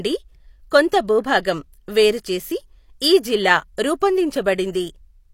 కొంత భూభాగం వేరుచేసి ఈ జిల్లా రూపొందించబడింది.